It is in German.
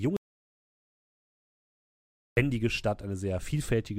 junges lebendige Stadt, eine sehr vielfältige